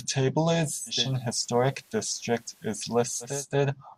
Tabler's Station Historic District is listed